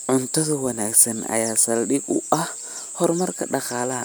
Cunto wanaagsan ayaa saldhig u ah horumarka dhaqaalaha.